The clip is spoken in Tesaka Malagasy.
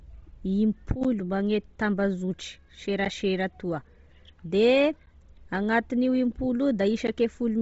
impolo magnety tambazotra serasera atoa, de agnatin'io impolo io da isake folo